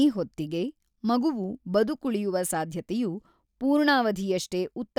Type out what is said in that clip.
ಹೊತ್ತಿಗೆ, ಮಗುವು ಬದುಕುಳಿಯುವ ಸಾಧ್ಯತೆಯು ಪೂರ್ಣಾವಧಿಯಷ್ಟೇ